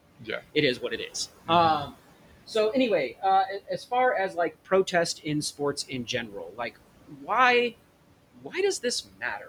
yeah, it is what it is. Mm-hmm. Um, so anyway, uh, as far as like protest in sports in general, like why why does this matter?